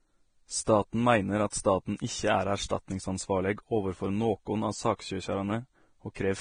Staten meiner at staten ikkje er erstatningsansvarleg overfor nokon av saksøkjarane og krev